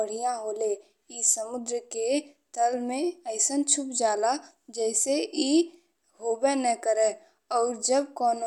बढ़िया होला। ए समुद्र के तल में अइसन छुप जाला जैसे ए होबे ने करे और जब कोनो